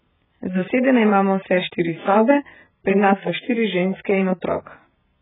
Zasedene imamo vse štiri sobe, pri nas so štiri ženske in otrok.